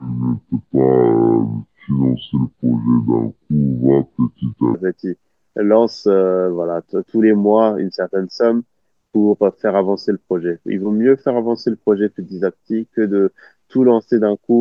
ne peux pas euh, financer le projet d'un coup, va petit à petit. Lance euh, voilà t- tous les mois une certaine somme pour euh, faire avancer le projet. Il vaut mieux faire avancer le projet petit à petit que de tout lancer d'un coup